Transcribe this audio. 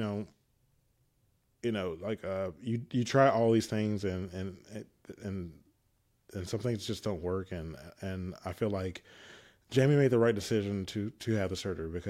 know you know, like uh, you you try all these things and and and and some things just don't work. And and I feel like Jamie made the right decision to to have the surgery